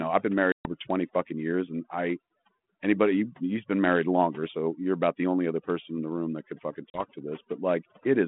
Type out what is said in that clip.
know, I've been married 20 fucking years and I, anybody, you, you've been married longer. So you're about the only other person in the room that could fucking talk to this. But like, it is